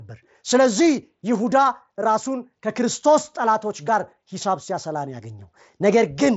ነበር። ስለዚህ ይሁዳ ራሱን ከክርስቶስ ጠላቶች ጋር ሂሳብ ሲያሰላን ያገኘው። ነገር ግን